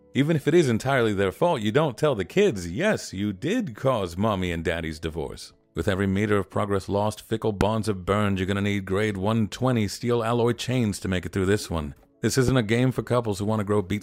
Even if it is entirely their fault, you don't tell the kids, yes, you did cause mommy and daddy's divorce. With every meter of progress lost, fickle bonds are burned, you're gonna need grade 120 steel alloy chains to make it through this one. This isn't a game for couples who want to grow beats